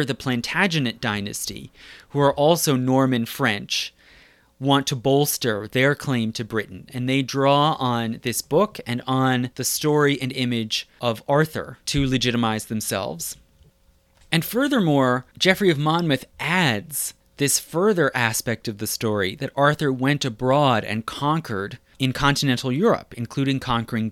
the Plantagenet dynasty, who are also Norman French, want to bolster their claim to Britain, and they draw on this book and on the story and image of Arthur to legitimize themselves. And furthermore, Geoffrey of Monmouth adds this further aspect of the story that Arthur went abroad and conquered in continental Europe, including conquering